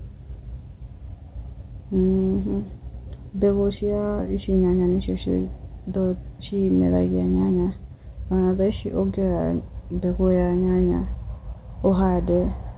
Mbegũ cia ici nyanya nĩcio cimeragia nyanya, ona thaa ici ũngĩoya mbegũ ya nyanya, ũhande